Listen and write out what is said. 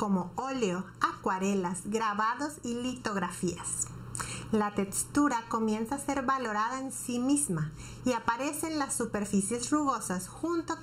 como óleo, acuarelas, grabados y litografías. La textura comienza a ser valorada en sí misma y aparecen las superficies rugosas junto